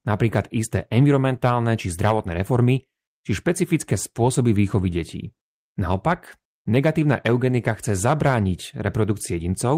Napríklad isté environmentálne či zdravotné reformy, či špecifické spôsoby výchovy detí. Naopak, negatívna eugenika chce zabrániť reprodukcii jedincov